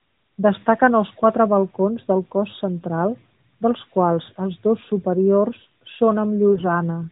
Destaquen els quatre balcons del cos central, dels quals els dos superiors són amb llosana.